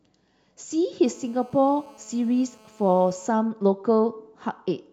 see his Singapore series for some local heartache